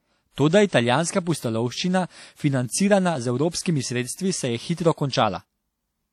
Toda italijanska pustolovščina, financirana z evropskimi sredstvi, se je hitro končala.